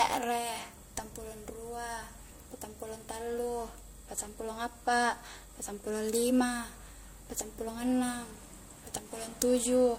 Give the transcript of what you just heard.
se're, patang pulo rua, patang pulo tallu, patang pulo appa, patang pulo lima, patang pulo annang, patang pulo tuju,